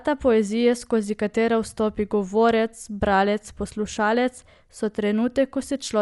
poezije, skozi katera vstopi govorec, bralec, poslušalec, so trenutek, ko se